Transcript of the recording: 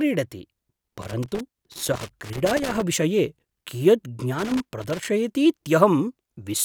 क्रीडति, परन्तु सः क्रीडायाः विषये कियत् ज्ञानं प्रदर्शयतीत्यहं